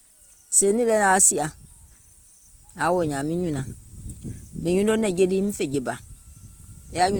sèè nìì lɛ naȧŋ sìà, aŋ woò nyȧȧŋ miŋ nyùnȧŋ, mìŋ nyuno nɛ̀ŋje lii miŋ fè jè bà, mìŋ yaȧ